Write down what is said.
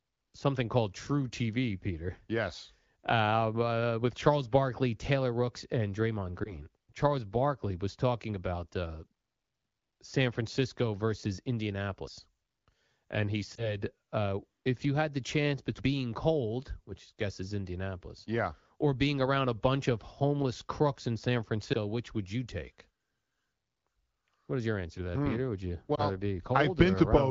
something called truTV, Peter. Yes. Um, uh, with Charles Barkley, Taylor Rooks, and Draymond Green. Charles Barkley was talking about uh, San Francisco versus Indianapolis. And he said, uh, if you had the chance between being cold, which I guess is Indianapolis, yeah, or being around a bunch of homeless crooks in San Francisco, which would you take? What is your answer to that, hmm. Peter? Would you well, rather be cold? I've been to around? both.